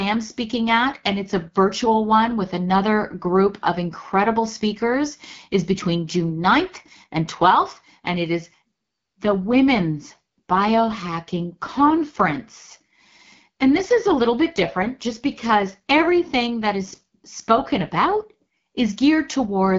am speaking at, and it's a virtual one with another group of incredible speakers, is between June 9th and 12th, and it is the Women's Biohacking Conference. And this is a little bit different just because everything that is spoken about is geared towards